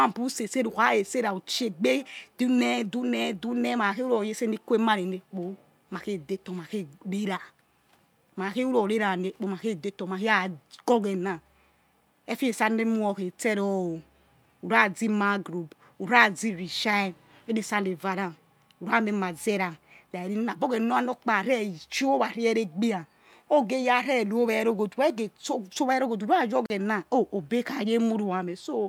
moiabu setse ra who kha khe setse ra who techi egbe dube dine ma kha ru ror retse eni emare neh ma khe detor ma khe gbera ma kha khe ruror re ra neh ma khe detor ma khe gi oghena efe sana emia okhei tse ro or ura zi magrub ura zi ins hai eni sallah eva ra who ra meh ma zeeah rari oghena nor kpa ra chi oware ere gbia or geh yare no owa ero gwode who ra ye ogheria obekhai emuru yameh so o